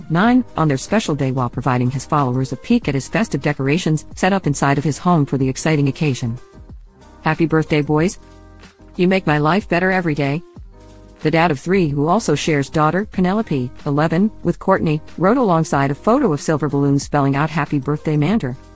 9, on their special day while providing his followers a peek at his festive decorations set up inside of his home for the exciting occasion. Happy birthday, boys! You make my life better every day the dad of three who also shares daughter, Penelope, 11, with Kourtney, wrote alongside a photo of Silver balloons spelling out Happy Birthday Mander.